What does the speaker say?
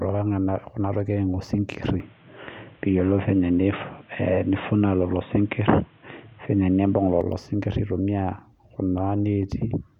ang ena kuna tokiting osinkirri piyiolou fenye ene eh enifuna lelo sinkirr fenye enimbung lelo sinkirr aitumia kuna neeti